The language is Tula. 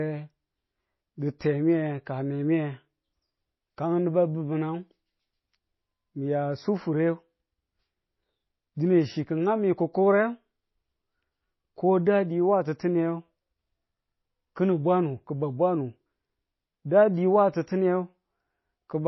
tuwe bi̱ temiye ka nemi ye kan nubu a bi̱minang miya sufure dine chi ki̱ nga me kukure ko dadi wa ti̱ttiniye ki̱nin bwanu ki̱ ba bwanu, dadi wa ti̱ttiniye ki̱